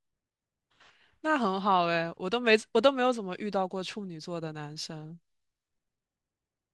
那很好哎，我都没我都没有怎么遇到过处女座的男生。